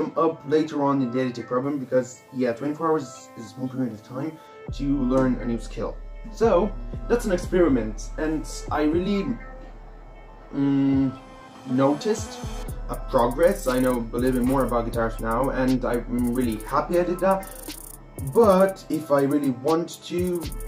them up later on in the editing problem because yeah 24 hours is a small period of time to learn a new skill so that's an experiment and I really um, noticed a progress I know a little bit more about guitars now and I'm really happy I did that but if I really want to